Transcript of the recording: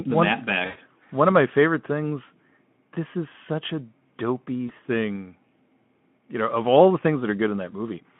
the one, map back. One of my favorite things. This is such a dopey thing. You know, of all the things that are good in that movie,